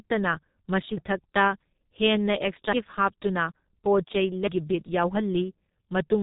ꯅꯇꯅ ꯃꯁꯤꯒꯤ ꯃꯊꯛꯇ ꯍꯦꯟꯅ ꯑꯦꯛꯁꯇ꯭ꯔꯥ ꯒꯤꯐ ꯍꯥꯞꯇꯨꯅ ꯄꯣꯠ ꯆꯩ ꯂꯩꯕꯒꯤ ꯕꯤꯠ ꯌꯥꯎꯍꯟꯂꯤ, ꯃꯇꯨꯡ